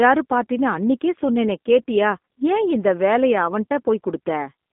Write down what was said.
பேஜாரு பார்ட்டினு அன்னிக்கே சொன்னேனே கேட்டியா! என் இந்த வேலை அவன்ட போய் கொடுத்த‌